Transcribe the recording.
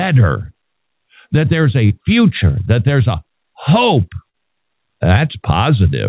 better, that there's a future, that there's a hope. That's positive